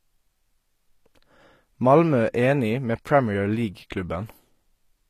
Malmö enig med Premier League-klubben.